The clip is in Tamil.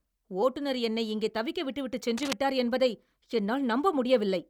ஓட்டுநர் என்னை இங்கே தவிக்க விட்டுவிட்டுச் சென்றுவிட்டார் என்பதை என்னால் நம்ப முடியவில்லை!